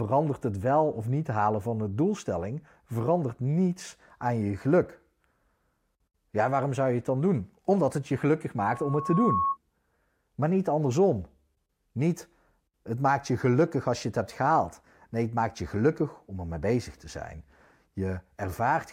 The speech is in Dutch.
verandert het wel of niet halen van de doelstelling, verandert niets aan je geluk. Ja, waarom zou je het dan doen? Omdat het je gelukkig maakt om het te doen. Maar niet andersom. Niet het maakt je gelukkig als je het hebt gehaald. Nee, het maakt je gelukkig om ermee bezig te zijn. Je ervaart